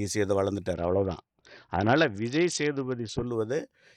கீசி ஏதோ வளர்ந்துட்டார் அவ்வளோதான் அதனால் விஜய் சேதுபதி சொல்லுவது